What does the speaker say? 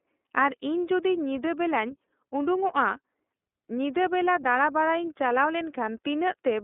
, ᱟᱨ ᱤᱧ ᱡᱩᱫᱤ ᱧᱤᱫᱟᱹ ᱵᱮᱞᱟᱧ ᱩᱰᱩᱝᱚᱜᱼᱟᱹᱧ, ᱧᱤᱫᱟᱹ ᱵᱮᱞᱟ ᱫᱟᱬᱟᱼᱵᱟᱲᱟᱭᱤᱧ ᱪᱟᱞᱟᱣ ᱞᱮᱱᱠᱷᱟᱱ ᱛᱤᱱᱟᱹᱜ ᱛᱮ